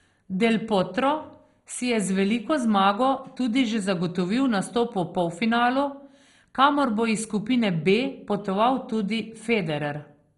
Del Potro si je z veliko zmago tudi že zagotovil nastop v polfinalu, kamor bo iz skupine B potoval tudi Federer.